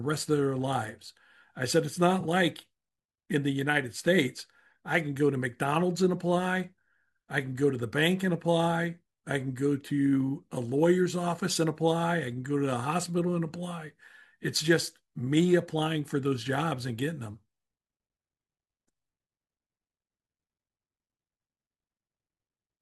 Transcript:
rest of their lives." I said, "It's not like in the United States, I can go to McDonald's and apply, I can go to the bank and apply. I can go to a lawyer's office and apply. I can go to the hospital and apply. It's just me applying for those jobs and getting them.